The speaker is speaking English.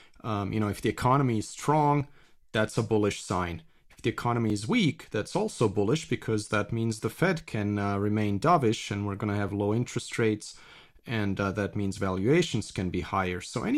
Um, you know, if the economy is strong, that's a bullish sign. If the economy is weak, that's also bullish because that means the Fed can uh, remain dovish and we're going to have low interest rates, and uh, that means valuations can be higher. So, any